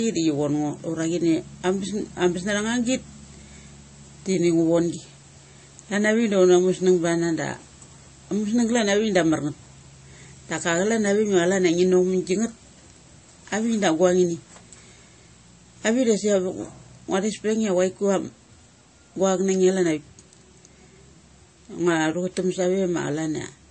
chi da chi von ngo. Ura chini am, ambes nathang nga git dini ngu von gi. Klan avik da una musnung bana da amusng glan avik da amar ngeth. Daka chalan avik ma chalan a ngi nok ma ngi nok ma gi ngeth avik da aguang ini. Avik dasik ava nga ngua thes pa nge ia chuaiku am guauk na nge da chalan avik. Ngua thu chutam save ma chalan ia